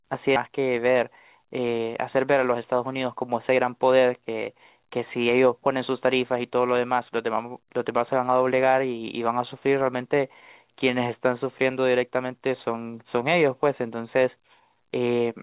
haciendo que ver, eh, hacer ver a los Estados Unidos como ese gran poder que, que si ellos ponen sus tarifas y todo lo demás, los demás, los demás se van a doblegar y, y van a sufrir realmente. Quienes están sufriendo directamente son, son ellos, pues entonces eh,